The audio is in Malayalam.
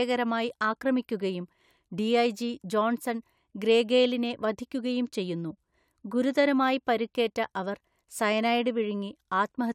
വിജയകരമായി ആക്രമിക്കുകയും ഡിഐജി ജോൺസൺ ഗ്രേഗേലിനെ വധിക്കുകയും ചെയ്യുന്നു; ഗുരുതരമായി പരുക്കേറ്റ അവർ സയനൈഡ് വിഴുങ്ങി ആത്മഹത്യ